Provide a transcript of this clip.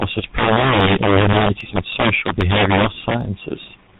primarily in humanities and social and behavioral sciences.